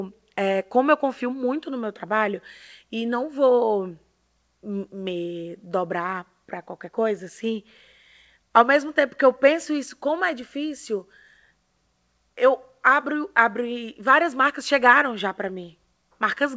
é, como eu confio muito no meu trabalho e não vou me dobrar para qualquer coisa, assim, ao mesmo tempo que eu penso isso, como é difícil, eu abro, abro várias marcas chegaram já para mim, marcas